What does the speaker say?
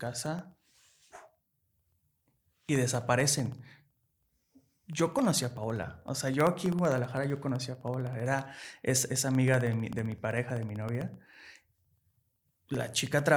casa y desaparecen. Yo conocí a Paola, o sea, yo aquí en Guadalajara yo conocí a Paola, era es, amiga de mi, pareja, de mi novia. La chica